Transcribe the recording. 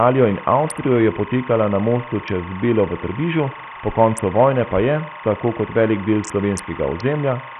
Italijo in Avstrijo je potekala na mostu čez Belo v Trbižu, po koncu vojne pa je, tako kot velik del slovenskega ozemlja,